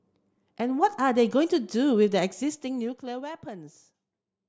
and what are they going to do with their existing nuclear weapons